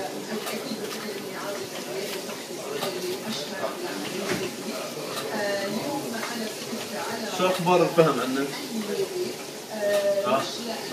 اخبار الفهم عندنا؟ إيه، ها؟